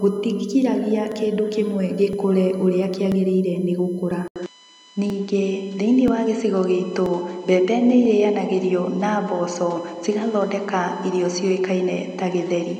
gutigiragia kĩndũ kĩmwe gĩkũre ũrĩa kĩagĩrĩire nĩ gũkũra. Ningĩ thĩinĩ wa gĩcigo gitũ, mbembe nĩ irĩanagĩrio na mboco cigathondeka irio ciũĩkaine ta gĩtheri.